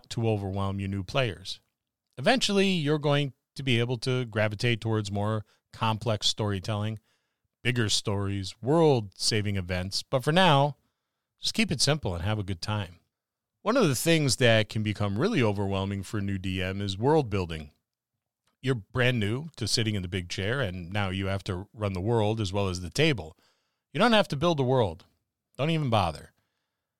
to overwhelm your new players. Eventually, you're going to be able to gravitate towards more complex storytelling, bigger stories, world saving events. But for now, just keep it simple and have a good time. One of the things that can become really overwhelming for a new DM is world building. You're brand new to sitting in the big chair, and now you have to run the world as well as the table. You don't have to build a world. Don't even bother.